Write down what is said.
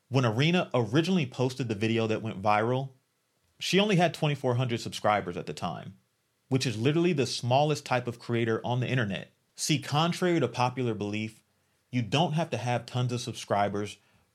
When Irina originally posted the video that went viral, she only had 2,400 subscribers at the time, which is literally the smallest type of creator on the internet. See, contrary to popular belief, you don't have to have tons of subscribers